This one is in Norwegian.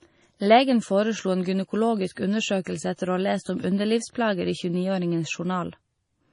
Legen foreslo en gynekologisk undersøkelse etter å ha lest om underlivsplager i 29-åringens journal.